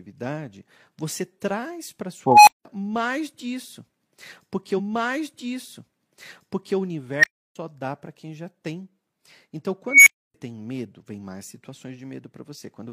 negatividade, você traz para sua mais disso. Porque o universo só dá para quem já tem. Então, quando tem medo, vem mais situações de medo para você. Quando